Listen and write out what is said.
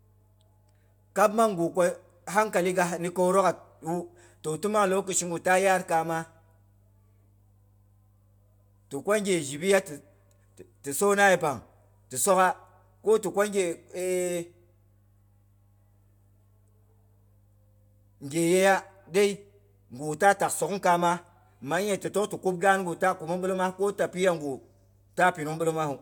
kab mangu hankali ga ni koroghawu, toh tin mang lokashigu ta yaar kama, ti kwa nghe zhibiya ti sona yepang ti sogha ko ti kwa nghe nghe ye ya dei ngwu ta tak sogh ning kama man ya titok ti kub gaan gu ta kubung biloma, ko tapiya ngu ta pinung bilomahu